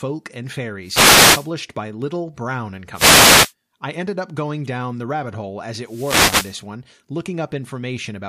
Folk and Fairies, published by Little Brown and Company. I ended up going down the rabbit hole, as it were, on this one, looking up information about